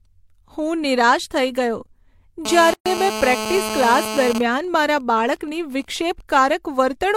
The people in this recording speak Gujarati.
હું નિરાશ થઈ ગયો જ્યારે મેં પ્રેક્ટિસ ક્લાસ દરમિયાન મારા બાળકની વિક્ષેપકારક વર્તણૂક